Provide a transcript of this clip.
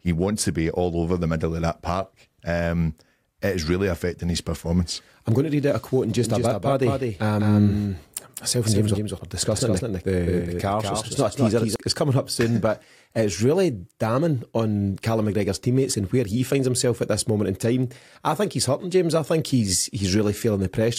he wants to be all over the middle of that park. Um, it is really affecting his performance. I'm going to read out a quote in just a bit, Paddy. Um, myself and James are, discussing it in the, the, the car, so it's, it's, not a teaser, it's, it's coming up soon, but it's really damning on Callum McGregor's teammates and where he finds himself at this moment in time. I think he's hurting, James. I think he's he's really feeling the pressure